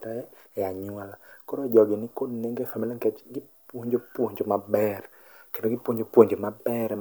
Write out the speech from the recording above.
kata e anyuola. Koro jogi nikod nengo e familia nikech gipuonjo puonj maber kendo gipuono puonj maber